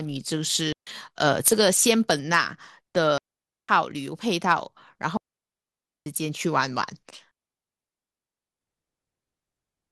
于就是呃这个仙本那的套旅游配套，然后间去玩玩。